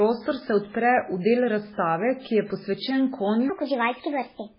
Prostor se odpre v del razstave, ki je posvečen konju kot živalski vrsti.